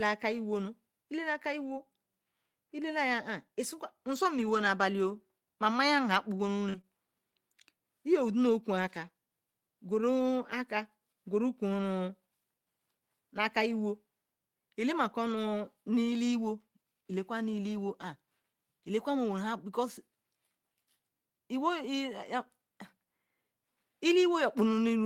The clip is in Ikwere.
aker lwol lyala ma mahen nsun hun nu agbali oh ma mahiam kpel kpuguroni lye zinu okwun aker yiyo guru aker kwun aker lwol ilema kol iliwo because lilwo yo